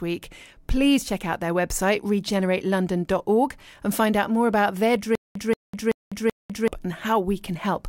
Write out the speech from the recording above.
week. Please check out their website, regeneratelondon.org, and find out more about their dream and how we can help